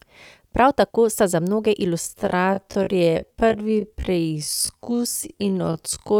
Prav tako sta za mnoge ilustratorje prvi preizkus in